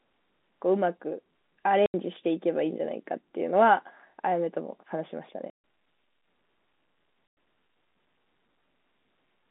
こう、うまくアレンジしていけばいいんじゃないかっていうのは、あやめとも話しましたね。